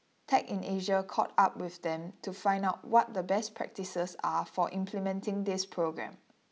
tech in Asia caught up with them to find out what the best practices are for implementing this program